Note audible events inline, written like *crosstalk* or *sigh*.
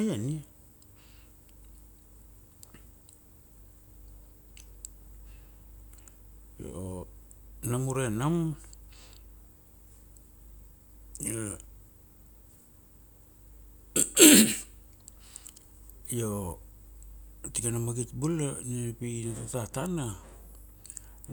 iania. *hesitation* Nam ure nam *noise* io tikana magit bula nina pi na tata tana,